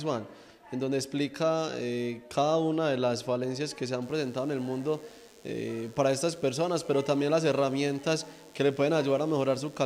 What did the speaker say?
visual, en donde explica eh, cada una de las falencias que se han presentado en el mundo eh, para estas personas, pero también las herramientas que le pueden ayudar a mejorar su